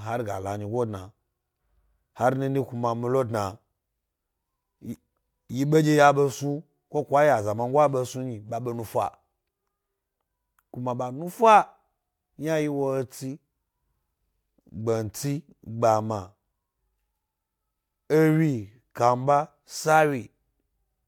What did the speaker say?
herga lo nyigo dna. Yibe nɗye yaɓe snu ko kway a zamango aɓe snu ko kway a zamango aɓe snu nyi, ɓa ɓe nu fa, kuma ɓa nu fa, yna ayi wo etsi gbontsi, gbanma, ewyi, kamba, sawyi